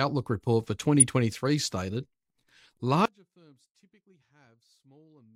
Outlook report for 2023 stated Larger